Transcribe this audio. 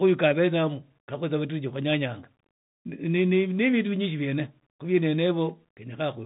makhuyu kavetsaamu, ka khutse vatirichi khwanyanyanga. Na vindu vinyishi vyene. Khu vindu vyenevo kenyekhaa